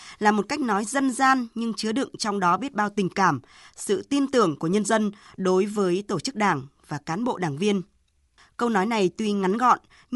là một cách nói dân gian nhưng chứa đựng trong đó biết bao tình cảm, sự tin tưởng của nhân dân đối với tổ chức đảng và cán bộ đảng viên. Câu nói này tuy ngắn gọn,